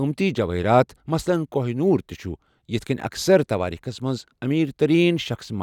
قۭمتی جوٲہِرات مثلن كوہ نوٗر تہٕ چھ یتھ كٔنۍ اکثر توٲریٖخس منٛز امیر ترٛین شخٕص